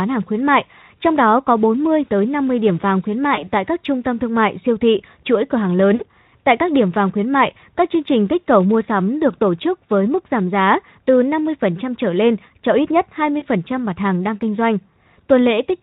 bán hàng khuyến mại, trong đó có 40 tới 50 điểm vàng khuyến mại tại các trung tâm thương mại, siêu thị, chuỗi cửa hàng lớn. Tại các điểm vàng khuyến mại, các chương trình kích cầu mua sắm được tổ chức với mức giảm giá từ 50% trở lên cho ít nhất 20% mặt hàng đang kinh doanh. Tuần lễ kích